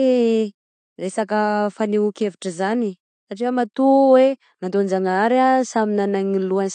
hoe resaka fanehoan-kevitra zany satria, matoa hoe nataon-janahary a samy nagnagny loha